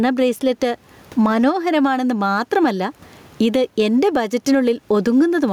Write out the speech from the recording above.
bracelet മനോഹരരമാണെന്ന് മാത്രമല്ല, ഇത് എന്‍റെ ബജറ്റിനുള്ളിൽ ഒതുങ്ങുന്നതുമാണ്